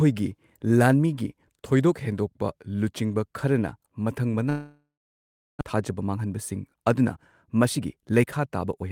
ꯃꯈꯣꯏꯒꯤ ꯂꯥꯟꯃꯤꯒꯤ ꯊꯣꯏꯗꯣꯛ ꯍꯦꯟꯗꯣꯛꯄ ꯂꯨꯆꯤꯡꯕ ꯈꯔꯅ ꯃꯊꯪ ꯃꯅꯥꯎ ꯊꯥꯖꯕ ꯃꯥꯡꯍꯟꯕꯁꯤꯡ ꯑꯗꯨꯅ ꯃꯁꯤꯒꯤ ꯂꯩꯈꯥ ꯇꯥꯕ